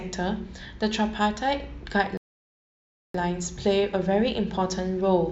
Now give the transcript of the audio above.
sector the tripartite guidelines play a very important role